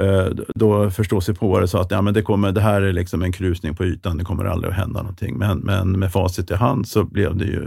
Eh, då förståsigpåare sa att ja, men det, kommer, det här är liksom en krusning på ytan, det kommer aldrig att hända någonting. Men, men med facit i hand så blev det ju